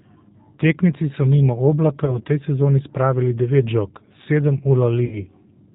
Tekmeci so mimo Oblaka v tej sezoni spravili devet žog, sedem v La Ligi.